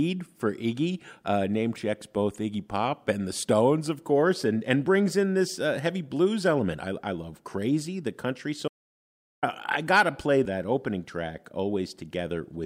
Bleed for Iggy uh, name checks both Iggy Pop and the Stones, of course, and, and brings in this uh, heavy blues element. I, I love Crazy, the country song, uh, I, I got to play that opening track, Always Together with